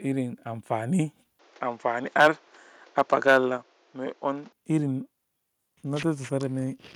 irin amfani-amfani ar aa paga alə, mi ‘way wan irim netətə sə re mi.